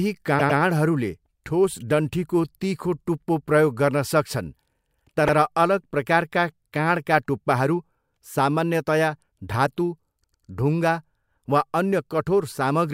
काँढहरूले ठोस डन्ठीको तिखो टुप्पो प्रयोग गर्न सक्छन्, तर अलग प्रकारका काँढका टुप्पाहरू सामान्यतया धातु, ढुङ्गा वा अन्य कठोर सामग्रीबाट